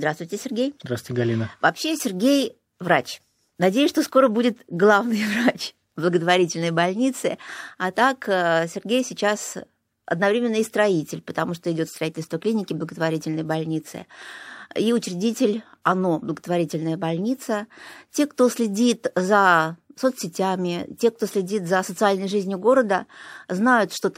Здравствуйте, Сергей. Здравствуйте, Галина. Вообще, Сергей врач. Надеюсь, что скоро будет главный врач благотворительной больницы. А так, э, Сергей сейчас одновременно и строитель, потому что идет строительство клиники благотворительной больницы, и учредитель ОНО, благотворительная больница. Те, кто следит за соцсетями, те, кто следит за социальной жизнью города, знают, что